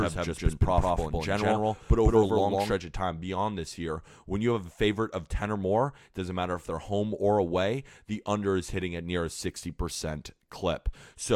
have just been profitable in general, but over a long stretch of time beyond this year, when you have a favorite of 10 or more, it doesn't matter if they're home or away, the under is hitting at near a 60% clip.